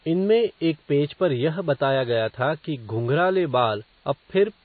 इनमें, एक पेज पर यह बताया गया था, कि घुंघराले बाल, अब फिर